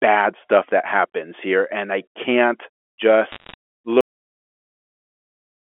bad stuff that happens here, and I can't just look